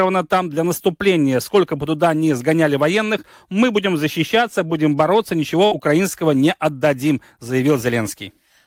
там для наступления. Сколько бы туда ни сгоняли военных, мы будем защищаться, будем бороться, ничего украинского не отдадим, заявил Зеленский.